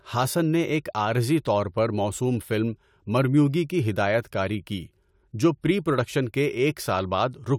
ہاسن نے ایک عارضی طور پر موسوم فلم مرمَیوگی کی ہدایت کاری کی، جو پری پروڈکشن کے ایک سال بعد